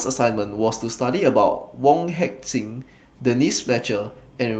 assignment was to study about Wong Heck Sing Denise Fletcher and